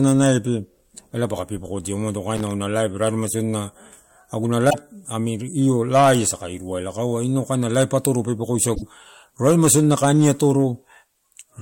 asana naipe ela paka pepekodia umado kaina auna laip raremai sodina, aguna laip atoro pepeko isagu. Raremai sodima kae ani atoro,